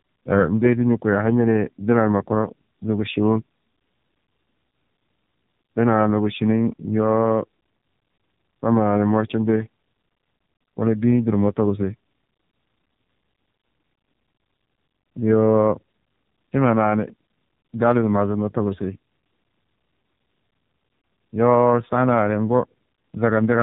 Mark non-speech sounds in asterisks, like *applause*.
*hesitation* ndedî nû kôi a hi nirĩ duna numa kunu nôgusčini, duna-ã nôgusčini, yoo soma nuã ni morčindi, kunu bî-ĩ durumó togusi, yoo šima nuã ni gali di mazunó togusi, yoo sa nuã ni ŋgo zaga nduganĩ